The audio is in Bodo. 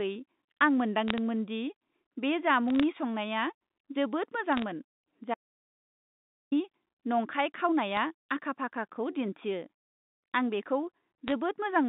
आं मोनदांदोंमोन दि बे जामुंनि संनाया जोबोद मोजांमोन, संनाय खावनायाव आखा फाखाखौ दिन्थियो। आं बेखौ जोबोद मोजां